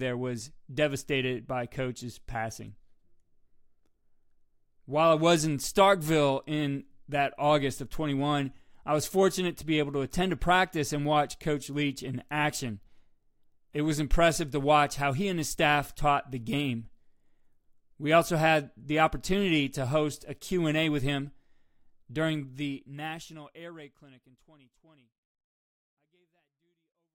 there was devastated by Coach's passing while I was in Starkville in that August of 21, I was fortunate to be able to attend a practice and watch Coach Leach in action. It was impressive to watch how he and his staff taught the game. We also had the opportunity to host a Q&A with him during the National Air Raid Clinic in 2020. I gave that duty over